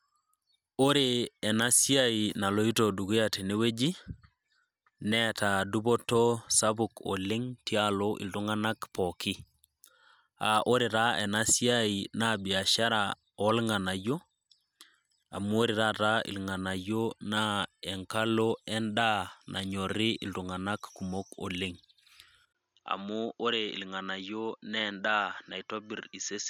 Ore ena siai naloito dukuya tene wueji neata dupoto sapuk oleng tialo iltung'anak pookin. Aa ore taa ena siai naa biashara o ilng'anayio, amu ore taata ilng'anayio naa enkalo endaa nanyori iltung'anak kumok oleng'. Amu ore ilng'anayio naa endaa naa endaa naitobir iseseni,